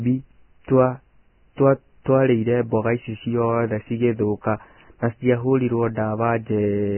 twarĩire mboga ici ciothe cigĩthũka na citiahũrirwo ndawa njega.